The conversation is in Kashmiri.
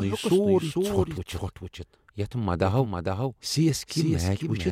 ہیوٚکُس نہٕ یہ سورُے ژھۄٹھ وٕچھتھ یَتھ مداحو سی ایس کے